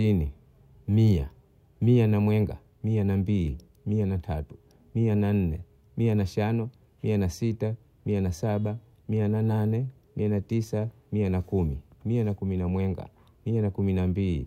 Mia, mia na mwenga, mia na mbili, mia na tatu, mia na nne, mia na shano, mia na sita, mia na saba, mia na nane, mia na tisa, mia na kumi. Mia na kumi na mwenga, mia na kumi na mbili,